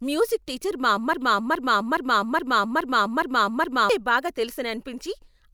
music teacher మా అమ్మాయిని బాగా తెలుసని అనిపించి,